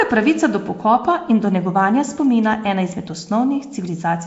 je pravica do pokopa in do negovanja spomina ena izmed osnovnih civilizacijskih